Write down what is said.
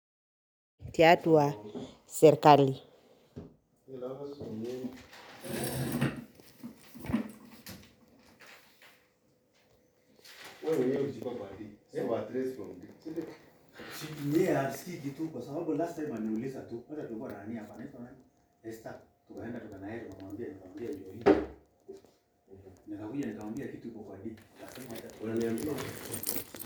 empurore tiatua sirkali